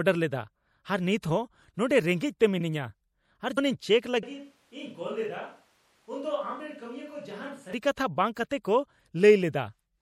Order ᱞᱮᱫᱟ ᱟᱨ ᱱᱤᱛᱦᱚᱸ ᱱᱚᱰᱮ ᱨᱮᱜᱮᱡᱽᱛᱮ ᱢᱮᱱᱟᱧᱼᱟ ᱾ ᱟᱨ ᱡᱚᱠᱷᱚᱱ ᱤᱧ ᱪᱮᱠ ᱞᱟᱹᱜᱤᱫ ᱤᱧ ᱠᱚᱞ ᱞᱮᱫᱟ, ᱩᱱᱫᱚ ᱟᱢᱨᱮᱱ ᱠᱟᱹᱢᱤᱭᱟᱹ ᱠᱚ ᱡᱟᱦᱟᱱ ᱥᱟᱹᱨᱤ ᱠᱟᱛᱷᱟ ᱵᱟᱝ ᱠᱟᱛᱮ ᱠᱚ ᱞᱟᱹᱭ ᱞᱮᱫᱟ